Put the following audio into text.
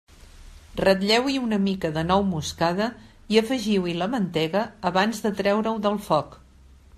Ratlleu-hi una mica de nou moscada i afegiu-hi la mantega abans de treure-ho del foc.